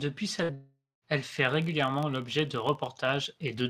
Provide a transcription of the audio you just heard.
Depuis cette elle fait régulièrement l'objet de reportages et de